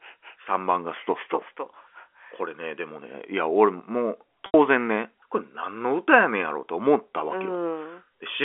うん、3番がストスト「ストスト」これねでもねいや俺もう当然ねこれ何の歌やねんやろうと思ったわけよ。うんで調